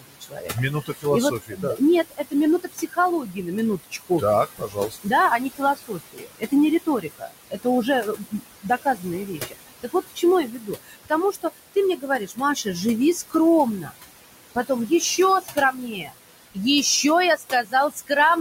для человека. Минута философии, вот, да? Нет, это минута психологии на минуточку. Так, пожалуйста. Да, а не философии. Это не риторика. Это уже доказанные вещи. Так вот, к чему я веду? К тому, что ты мне говоришь, Маша, живи скромно. Потом еще скромнее. Еще я сказал